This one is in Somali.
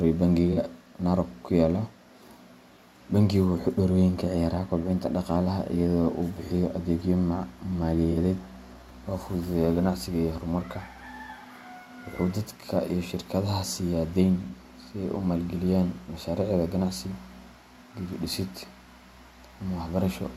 bangigu Narok ku yalo, wuxuu door weyn ka ciyaaraa kobcinta dhaqaalaha iyadoo uu bixiyo adeegyo maaliyadeed oo fududeeya ganacsiga iyo horumarka. Wuxuu dadka iyo shirkadaha siiya deyn si ay u maalgeliyayaan mashaariicda ganacsi, guryo dhisid, ama waxbarasho,